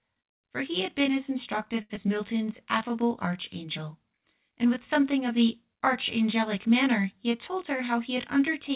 For he had been as instructive as Milton's affable archangel, and with something of the archangelic manner he had told her how he had undertaken